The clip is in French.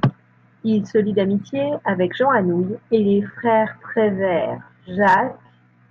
Il se lie d'amitié avec Jean Anouilh et les frères Prévert, Jacques